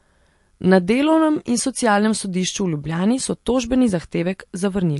Na Delovnem in socialnem sodišču v Ljubljani so tožbeni zahtevek zavrnili.